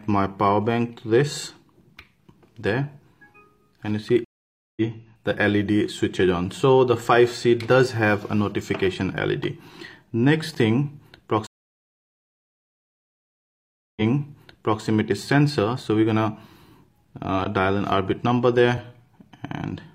my power bank to this, there. And you see immediately the LED switches on. So the 5C does have a notification LED. Next thing, proximity sensor. So we're gonna uh, dial an arbit number there and